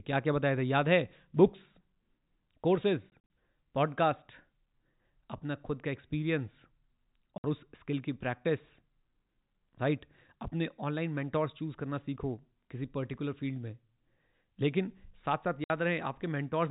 क्या क्या बताए थे याद है बुक्स कोर्सेज पॉडकास्ट अपना खुद का एक्सपीरियंस और उस स्किल की प्रैक्टिस राइट अपने ऑनलाइन मेंटोर्स चूज़ करना सीखो किसी पर्टिकुलर फील्ड में लेकिन साथ साथ याद रहे आपके मेंटोर्स